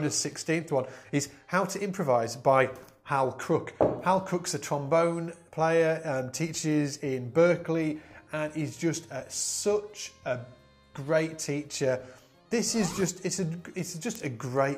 bonus 16th one, is How to Improvise by Hal Crook. Hal Crook's a trombone player, um, teaches in Berkeley, and is just a, such a great teacher. This is just, it's a, it's just a great,